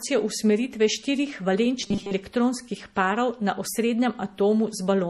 usmeritve štirih valenčnih elektronskih parov na osrednjem atomu z